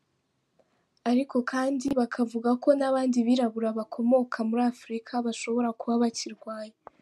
Ariko kandi bakavuga ko n’abandi birabura bakomoka muri Afurika bashobora kuba bakirwaye.